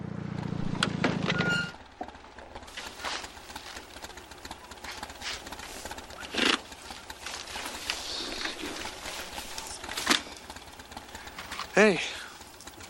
Hey.